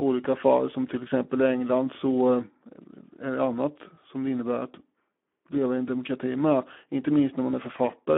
olika fall som till exempel England så eh, är det annat som det innebär att leva i en demokrati med. Inte minst när man är författare